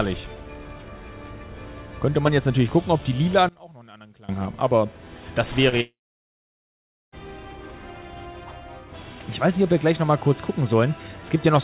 herrlich. Könnte man jetzt natürlich gucken, ob die Lilanen auch noch einen anderen Klang haben. Aber das wäre Ich weiß nicht, ob wir gleich nochmal kurz gucken sollen. Es gibt ja noch